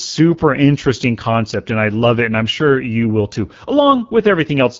super interesting concept and I love it and I'm sure you will too, along with everything else